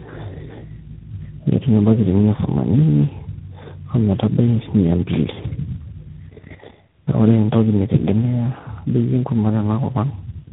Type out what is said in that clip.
netumi embaki e mia samanini o metabai mia mbili. Naa ore entoki naitegemea bei enkurma tenakop ang'